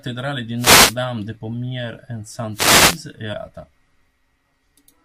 cattedrale di Notre-Dame-des-Pommiers-et-Saint-Thyrse è a dedicata.